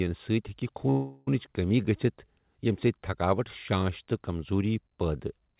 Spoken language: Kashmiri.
یِنہٕ سۭتۍ ہیٚکہِ خوٗنٕچ کٔمی گٔژھتھ ییمہِ سۭتۍ تھکاوٹ، شانش تہٕ کمزوٗری پٲدٕ